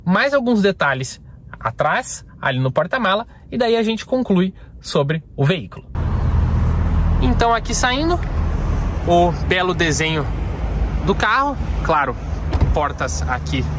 mais alguns detalhes atrás, ali no porta-mala, e daí a gente conclui sobre o veículo. Então aqui saindo, o belo desenho do carro, claro, portas aqui